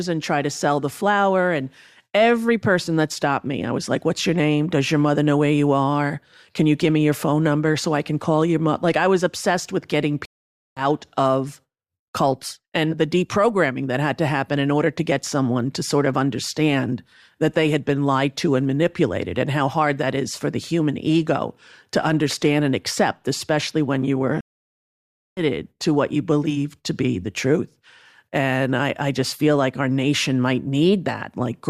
and try to sell the flower. And every person that stopped me, I was like, What's your name? Does your mother know where you are? Can you give me your phone number so I can call your mother? Like, I was obsessed with getting out of cults and the deprogramming that had to happen in order to get someone to sort of understand that they had been lied to and manipulated and how hard that is for the human ego to understand and accept, especially when you were committed to what you believed to be the truth. And I, I just feel like our nation might need that, like